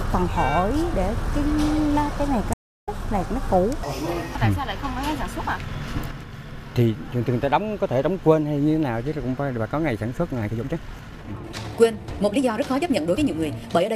cần hỏi để cái cái này cái này nó cũ. Tại sao lại không có sản xuất ạ? À? thì thường thường ta đóng có thể đóng quên hay như thế nào chứ cũng phải là có ngày sản xuất ngày sử dụng chứ quên một lý do rất khó chấp nhận đối với nhiều người, bởi ở đây